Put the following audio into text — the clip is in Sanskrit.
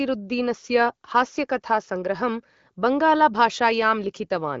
नासिरुद्दीनस्य हास्यकथासंग्रहं बङ्गालाभाषायां लिखितवान्।